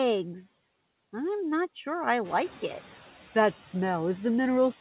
eggs. I'm not sure I like it. That smell is the mineral